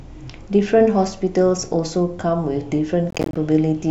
different hospitals also come with different capabilities